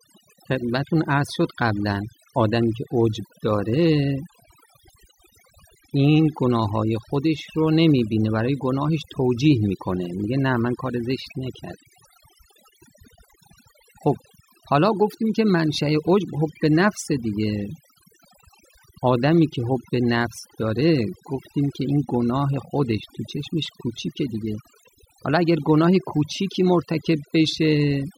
خدمتون عرض شد قبلا آدمی که عجب داره این گناه های خودش رو نمیبینه برای گناهش توجیه میکنه میگه نه من کار زشت نکردم خب حالا گفتیم که منشأ عجب حب نفس دیگه آدمی که حب نفس داره گفتیم که این گناه خودش تو چشمش کوچیکه دیگه حالا اگر گناه کوچیکی مرتکب بشه